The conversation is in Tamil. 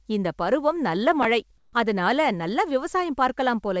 இந்த பருவம் நல்ல மழை. அதனால நல்லா விவசாயம் பார்க்கலாம்